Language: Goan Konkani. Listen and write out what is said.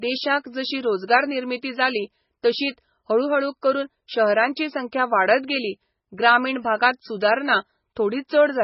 देशांक जशी रोजगार निर्मिती जाली तशींत हळुहळू करून शहरांची संख्या वाडत गेली ग्रामीण भागांत सुदारणा थोडी चड